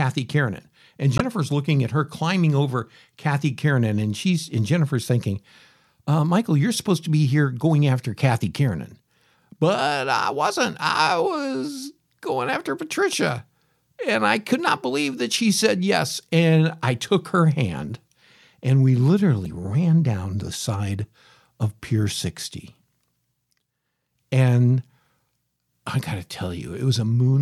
Kathy Kiernan. And Jennifer's looking at her climbing over Kathy Kiernan, and she's and Jennifer's thinking, uh, Michael, you're supposed to be here going after Kathy Kiernan. But I wasn't. I was going after Patricia. And I could not believe that she said yes. And I took her hand and we literally ran down the side of Pier 60. And I got to tell you, it was a moonlit